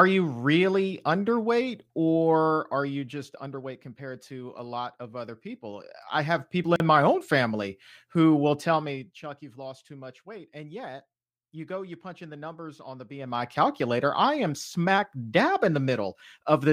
you really underweight or are you just underweight compared to a lot of other people? I have people in my own family who will tell me, Chuck, you've lost too much weight. And yet you go, you punch in the numbers on the BMI calculator, I am smack dab in the middle of the